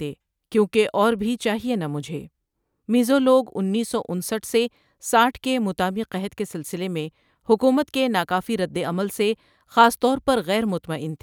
کیوں کہ اور بھی چاہیے نا مجھے میزو لوگ انیس سو انسٹھ سے ساٹھ کے موتامی قحط کے سلسلے میں حکومت کے ناکافی ردعمل سے خاص طور پر غیر مطمئن